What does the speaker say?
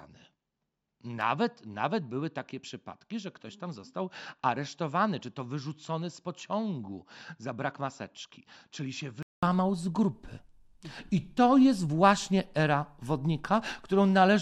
Nawet, nawet były takie przypadki, że ktoś tam został aresztowany, czy to wyrzucony z pociągu za brak maseczki, czyli się wyłamał z grupy. I to jest właśnie era wodnika, którą należy